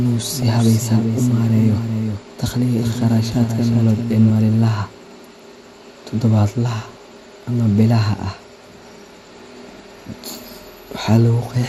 inuu si habaysan u maareeyo dakhliga iyo kharashaadka nololeed ee maalinlaha, todobaadlaha, ama bilaha ah. Waxaa lagu